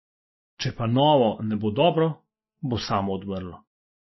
Če pa novo ne bo dobro, bo samo odmrlo.